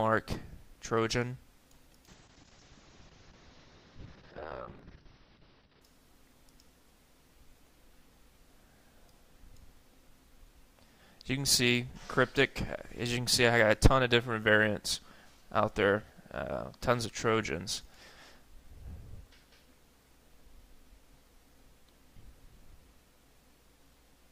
Allmark Trojan. Um, As you can see, Cryptic, as you can see, I got a ton of different variants out there, uh, tons of Trojans.